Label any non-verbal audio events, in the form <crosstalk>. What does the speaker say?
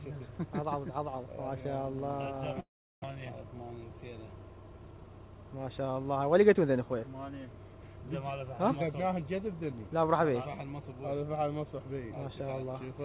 شوف أضعف أضعف <laughs> ما شاء الله هاي ثمانية ثمانية بسيلة ما شاء الله وين لقيتون ذن اخوي؟ ثمانية ذبناه الجذب ذني لا ابو رحبي فحل مصب هذا فحل مصب بي ما شاء الله شوفه